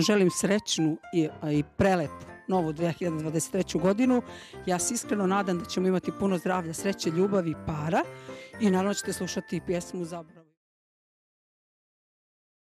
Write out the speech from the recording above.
želim srećnu i, i prelepu novu 2023. godinu. Ja se iskreno nadam da ćemo imati puno zdravlja, sreće, ljubavi para. I naravno ćete slušati pjesmu Zaboravo još ga ne dam, da se posjetimo malo na